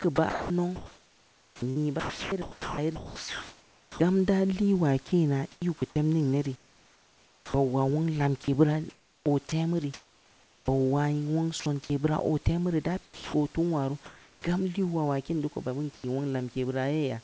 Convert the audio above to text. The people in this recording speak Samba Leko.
keu baah rii nou, nyii baassaah ye rii kpangha ye rii ri seh, gam daa lii waken naa iiuw keu tem ningneh rii, bau waa, wong lamke beu raa, oo temu rii, baw wa won sonke beu raa oo temu rii daa oo ting waa ruu, gaam liuw wa waken dii koo baah beun kii wong lamke aah ye rii yaa,